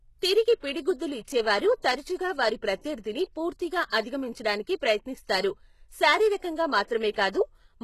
తిరిగి పిడిగుద్దులు ఇచ్చే వారు తరచుగా వారి ప్రత్యర్థిని పూర్తిగా అధిగమించడానికి ప్రయత్నిస్తారు, శారీరకంగా మాత్రమే కాదు,